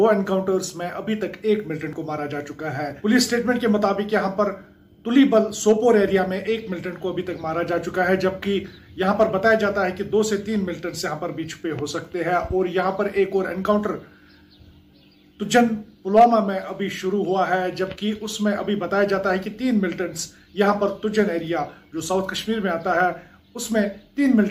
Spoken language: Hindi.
दो एनकाउंटर्स में अभी तक एक मिलिटेंट को मारा जा चुका है पुलिस स्टेटमेंट के मुताबिक यहाँ पर तुलीबल सोपोर एरिया में एक मिलिटेंट को अभी तक मारा जा चुका है जबकि यहाँ पर बताया जाता है कि दो से तीन मिलिटेंट्स यहाँ पर भी छुपे हो सकते हैं और यहाँ पर एक और एनकाउंटर तुजन पुलवामा में अभी शुरू हुआ है जबकि उसमें अभी बताया जाता है कि तीन मिलिटेंट्स यहाँ पर तुजन एरिया जो साउथ कश्मीर में आता है उसमें तीन